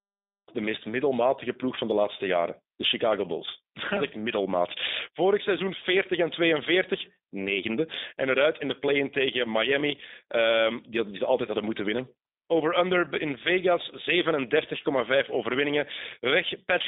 De meest middelmatige ploeg van de laatste jaren. De Chicago Bulls. Dat is echt middelmaat. Vorig seizoen 40 en 42, negende. En eruit in de play-in tegen Miami, ehm, die ze altijd hadden moeten winnen. Over-under in Vegas 37,5 overwinningen. Weg Patrick